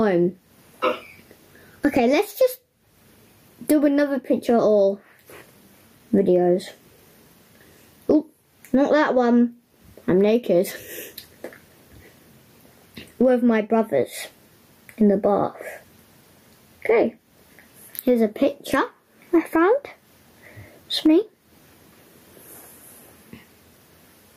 phone. Okay, let's just do another picture or videos. Oh, not that one. I'm naked with my brothers in the bath. Okay, here's a picture I found. It's me.